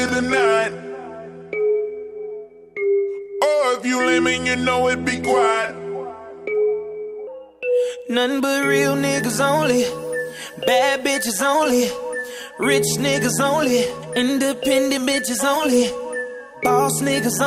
tonight. Oh, if you lame and you know it, be quiet. Nothing but real niggas only. Bad bitches only. Rich niggas only. Independent bitches only. Boss niggas